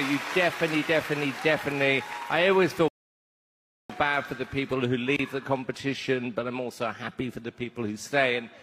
you definitely, definitely, definitely. I always feel bad for the people who leave the competition, but I'm also happy for the people who stay. And